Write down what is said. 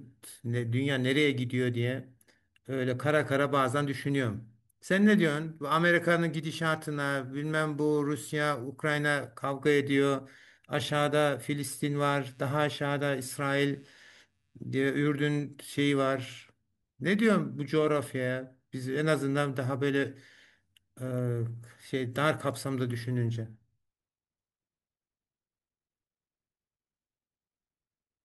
ne, dünya nereye gidiyor diye öyle kara kara bazen düşünüyorum. Sen ne diyorsun? Bu Amerika'nın gidişatına, bilmem bu Rusya, Ukrayna kavga ediyor. Aşağıda Filistin var, daha aşağıda İsrail diye Ürdün şeyi var. Ne diyorsun bu coğrafyaya? Biz en azından daha böyle e, şey dar kapsamda düşününce.